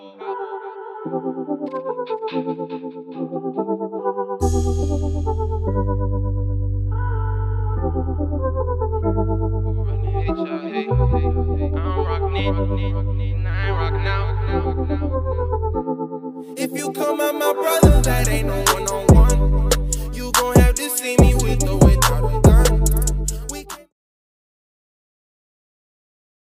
if you come out my brother, that ain't no one on